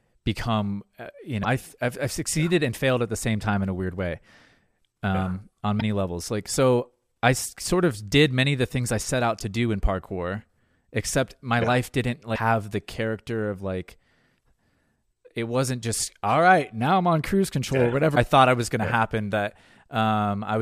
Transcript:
become, uh, you know, I've, I've, I've succeeded yeah. and failed at the same time in a weird way um, yeah. on many levels. Like, so I sort of did many of the things I set out to do in parkour, except my yeah. life didn't like have the character of like it wasn't just all right now i'm on cruise control yeah. or whatever i thought i was going to happen that um, i